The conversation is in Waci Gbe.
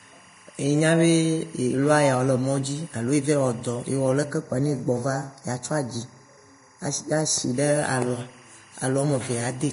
enya be ye lɔ ayawo le mɔdzi, alo ye va yi wɔ dɔ alo ye wɔ leke kpoa ne egbɔ va, ya tsɔ aɖi asi ɖe alɔ, alɔ amevea ya de